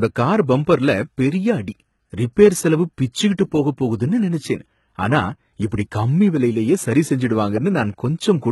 car பம்பர்ல பெரிய அடி, ரிப்பேர் செலவு பிச்சுக்கிட்டு போகப் போகுதுன்னு நினைச்சேன், ஆனா இப்படி கம்மி விலையிலயே சரி செஞ்சுடுவாங்கனு நான் கொஞ்சங்கூட